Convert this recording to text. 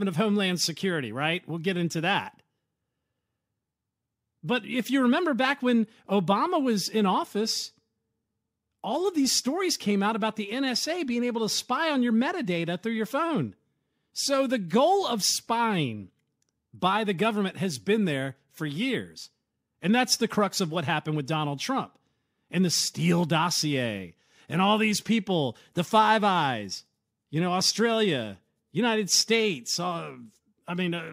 of Homeland Security, right? We'll get into that. But if you remember back when Obama was in office, all of these stories came out about the NSA being able to spy on your metadata through your phone. So the goal of spying by the government has been there for years. And that's the crux of what happened with Donald Trump and the Steele dossier and all these people, the Five Eyes, you know, Australia, United States, uh, I mean, uh,